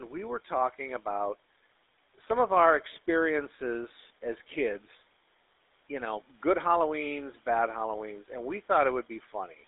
we were talking about some of our experiences as kids. You know, good Halloweens, bad Halloweens, and we thought it would be funny